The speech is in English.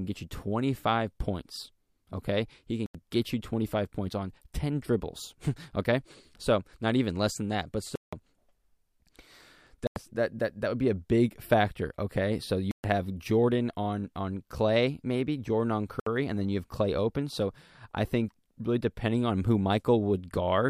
and get you 25 points. Okay, he can get you 25 points on 10 dribbles. okay, so not even less than that, but still. That's that that that would be a big factor. Okay, so you would have Jordan on on Klay maybe Jordan on Curry, and then you have Klay open. So I think really depending on who Michael would guard,